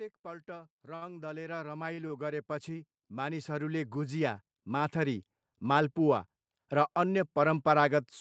प्रत्येकपल्ट रङ दलेर रमाइलो गरेपछि मानिसहरूले गुजिया, माथरी, माल्पुवा र अन्य परम्परागत